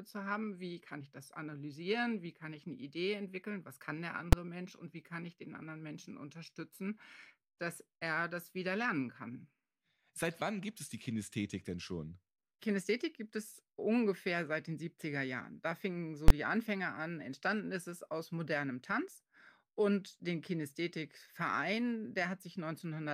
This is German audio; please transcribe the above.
zu haben, wie kann ich das analysieren, wie kann ich eine Idee entwickeln, was kann der andere Mensch und wie kann ich den anderen Menschen unterstützen, dass er das wieder lernen kann. Seit wann gibt es die Kinästhetik denn schon? Kinästhetik gibt es ungefähr seit den 70er Jahren. Da fingen so die Anfänge an. Entstanden ist es aus modernem Tanz und den Kinästhetikverein, der hat sich 1980